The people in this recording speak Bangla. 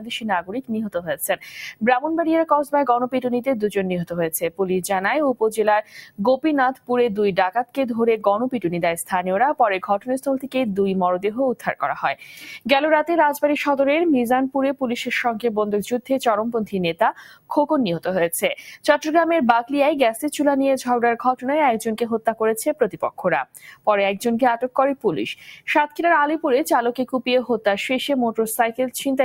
বাংলাদেশি নাগরিক নিহত হয়েছেন ব্রাহ্মণবাড়িয়ার কসবায় গণপিটুনিতে দুজন নিহত হয়েছে পুলিশ জানায় উপজেলার গোপীনাথপুরে দুই ডাকাতকে ধরে গণপিটুনি দেয় স্থানীয়রা পরে ঘটনাস্থল থেকে দুই মরদেহ উদ্ধার করা হয় গেল রাতে রাজবাড়ী সদরের মিজানপুরে পুলিশের সঙ্গে বন্দুকযুদ্ধে চরমপন্থী নেতা খোকন নিহত হয়েছে চট্টগ্রামের বাকলিয়ায় গ্যাসের চুলা নিয়ে ঝগড়ার ঘটনায় একজনকে হত্যা করেছে প্রতিপক্ষরা পরে একজনকে আটক করে পুলিশ সাতক্ষীরার আলিপুরে চালককে কুপিয়ে হত্যা শেষে মোটরসাইকেল ছিনতাই